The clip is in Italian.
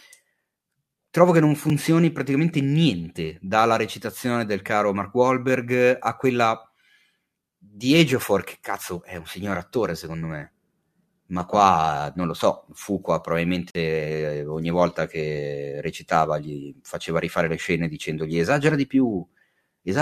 Trovo che non funzioni praticamente niente, dalla recitazione del caro Mark Wahlberg a quella di Egefor, che cazzo è un signor attore secondo me, ma qua non lo so, fu qua probabilmente eh, ogni volta che recitava gli faceva rifare le scene dicendogli esagera di più,